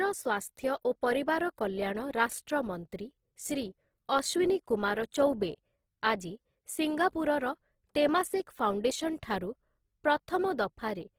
ସ୍ୱାସ୍ଥ୍ୟ ଓ ପରିବାର କଲ୍ୟାଣ ରାଷ୍ଟ୍ରମନ୍ତ୍ରୀ ଶ୍ରୀ ଅଶ୍ୱିନୀକୁମାର ଚୌବେ ଆଜି ସିଙ୍ଗାପୁରର 'ଟେମାସେକ୍ ଫାଉଣ୍ଡେସନ'ଠାରୁ ପ୍ରଥମ ଦଫାରେ